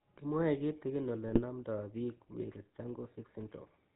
Kimwae kitigin ole namdoi piik Wells Jankovic syndrome